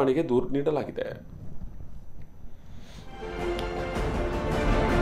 ಠಾಣೆಗೆ ದೂರು ನೀಡಲಾಗಿದೆ